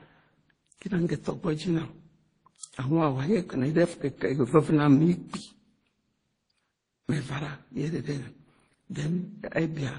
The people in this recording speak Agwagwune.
ginang ga ẹtọgbọ jinang Anwa evɨvɨna ma ekpi, ma evara ye ere ere, dẹn Ẹbia